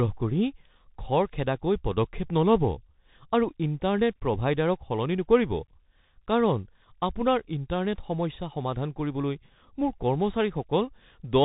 কৰি খৰখেদাকৈ পদক্ষেপ নল'ব আৰু ইণ্টাৰনেট প্ৰভাইডাৰক সলনি নকৰিব কাৰণ আপোনাৰ ইণ্টাৰনেট সমস্যা সমাধান কৰিবলৈ মোৰ কৰ্মচাৰীসকল